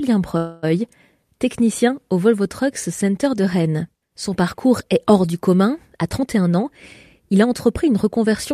Julien Breuil, technicien au Volvo Trucks Center de Rennes. Son parcours est hors du commun. À 31 ans, il a entrepris une reconversion